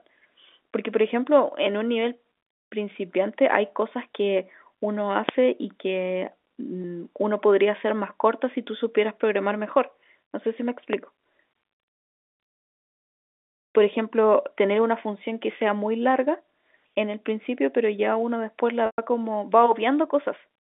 Porque, por ejemplo, en un nivel principiante hay cosas que uno hace y que mm, uno podría hacer más cortas si tú supieras programar mejor. No sé si me explico. Por ejemplo, tener una función que sea muy larga en el principio, pero ya uno después la va como, va obviando cosas,